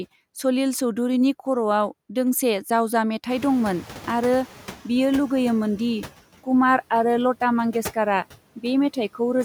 सलिल चौधुरीनि खर'आव दोंसे जावजा मेथाइ दंमोन आरो बियो लुगैयोमोन दि कुमार आरो लता मंगेशकारा बे मेथाइखौ